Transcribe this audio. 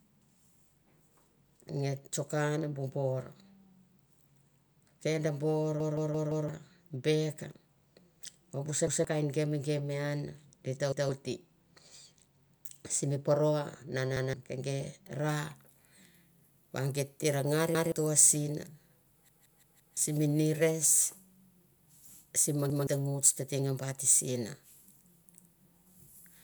nge tsoka bu bar keno bor. ondor beka o bu sano kain gemgem an di ta oit simi paro nanan ke gei ra. va geit te na ngar vato sin simi nires sim